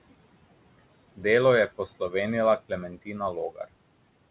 Delo je poslovenila Klementina Logar.